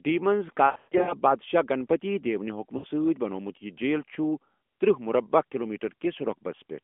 D منٛز کاکتیہ پادشاہ گنپتی دیو نہِ حُکمہٕ سۭتۍ بنٛووٚمُت، یہِ جیٖل چھُ تٔرہ مربع کلوٗمیٹر کِس رۄقبَس پٮ۪ٹھ